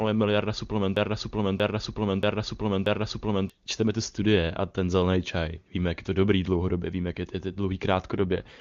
je miliarda suplementů čteme ty studie a ten zelený čaj, víme, jak je to dobrý dlouhodobě, víme, jak je to dlouhý krátkodobě,